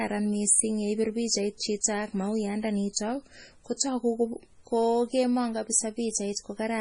kararan mising ye ibir pichait chito ak mauyandenito kotogu kogemong kabisa pichait kokararan